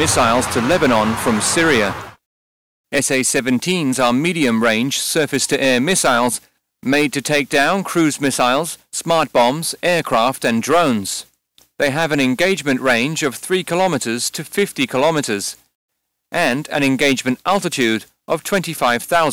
missiles to Lebanon from Syria. SA-17s are medium-range surface-to-air missiles made to take down cruise missiles, smart bombs, aircraft and drones. They have an engagement range of 3 kilometers to 50 kilometers and an engagement altitude of 25,000